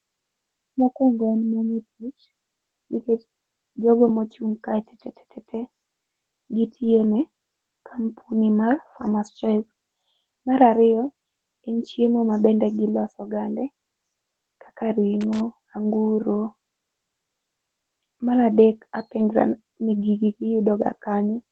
Mokuongo en mon e tich nikech jogo mochung kae tetetete gitiyo ne kampuni mar farmers choice. Mar ariyo en chiemo mabende giloso gande kaka ringo, anguro. Mar adek apenjra ni gigi giyudo ga kanye?